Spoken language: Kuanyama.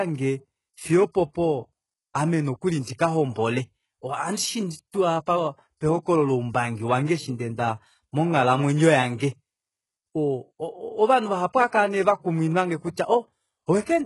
etange fiy opopo ame nokuli ndikahombole ohandi shiningi tuu apa pehokololo umbangi wange eshi ndaenda monghalamwenyo yange oo ovanhu vahapu ohaakala nee vakumwinange kutya owekeenda